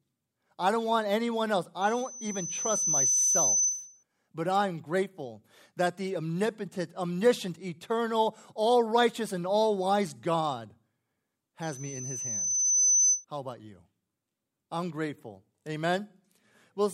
I don't want anyone else. I don't even trust myself. But I'm grateful that the omnipotent, omniscient, eternal, all righteous, and all wise God has me in his hands. How about you? I'm grateful. Amen? Well, let's